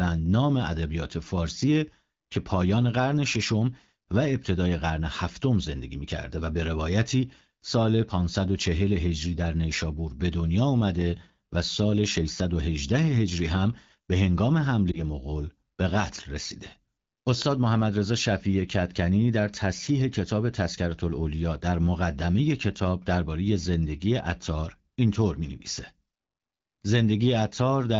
نام ادبیات فارسی که پایان قرن ششم و ابتدای قرن هفتم زندگی می کرده و به روایتی سال 540 هجری در نیشابور به دنیا اومده و سال 618 هجری هم به هنگام حمله مغول به قتل رسیده. استاد محمد رضا شفیع کدکنی در تصحیح کتاب تذکرت الاولیا در مقدمه کتاب درباره زندگی عطار اینطور می زندگی عطار در